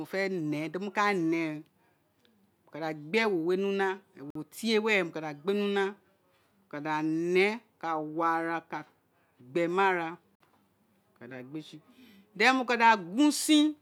fe ne de mi ka ne wo ka da gbe ewo we ni una ewo tie were mo ka da gbe ni una wo ka da ni o ka wo ara oka gbe ni ara wo ka da gbe si ino ka da gu6usin